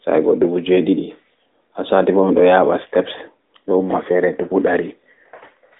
saigo ɗuɓu jeɗiɗi ha saati ɓo mi ɗo yaaɓa steps ɗo umma fere ɗuɓu ɗari